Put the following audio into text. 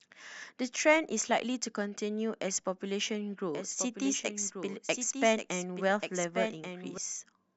the trend is likely to continue as population grow cities expand and wealth level increase